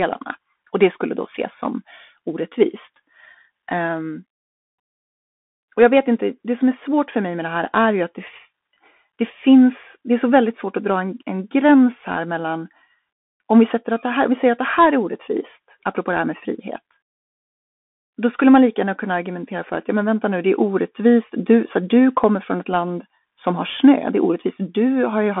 fördelarna. Och det skulle då ses som orättvist. Um, och jag vet inte, det som är svårt för mig med det här är ju att det, det finns, det är så väldigt svårt att dra en, en gräns här mellan, om vi, sätter att det här, vi säger att det här är orättvist, apropå det här med frihet, då skulle man lika gärna kunna argumentera för att, ja men vänta nu, det är orättvist, du, så du kommer från ett land som har snö, det är orättvist, du har ju har